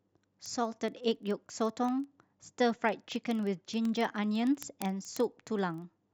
salted egg yolk sotong Stir Fried Chicken With Ginger Onions and Soup Tulang